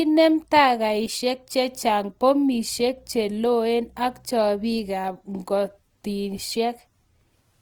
konem tangaishek chechang, pomisieg cheloen ak chapiik ap ngotiseik